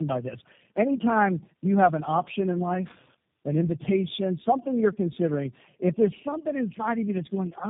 by this anytime you have an option in life, an invitation, something you're considering, if there's something inside of you that's going,